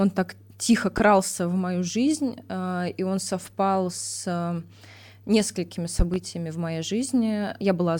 он так тихо крался в мою жизнь, э, и он совпал с э, несколькими событиями в моей жизни. Я была